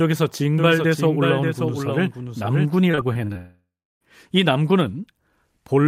남쪽에서 징발돼서 올라온 군사를 남군이라고 했는데 이 남군은